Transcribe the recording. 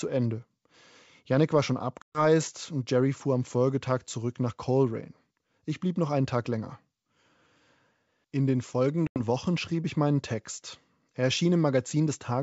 zu Ende. Yannick war schon abgereist und Jerry fuhr am Folgetag zurück nach Coleraine. Ich blieb noch einen Tag länger. In den folgenden Wochen schrieb ich meinen Text. Er erschien im Magazin des